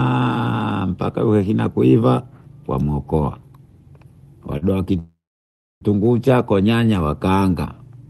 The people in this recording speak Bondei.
mbaka wehinakuiva wamokoa wadoakitunguu chako nyanya wakaanga